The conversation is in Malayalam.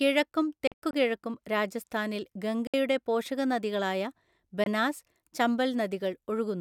കിഴക്കും തെക്കുകിഴക്കും രാജസ്ഥാനിൽ ഗംഗയുടെ പോഷകനദികളായ ബനാസ്, ചമ്പൽ നദികൾ ഒഴുകുന്നു.